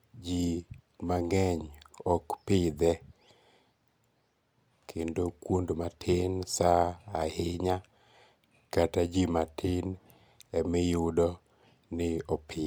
ji mange' ok pithe kendo kuond matin ahinya kata ji matin emiyudo ni